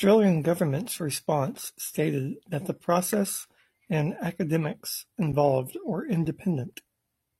Australian government response stated that the process and academics involved were independent.